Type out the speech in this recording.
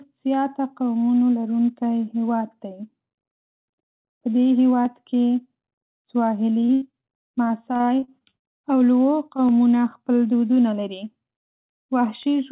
زیاته قومونو لرونکی هېواد دی. په دې هېواد کې سواحلي، ماسای، او لوو قومونه خپل دودونه لري. وحشي